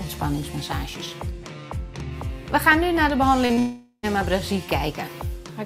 ontspanningsmassages. We gaan nu naar de behandeling microdermabrasie kijken. Ga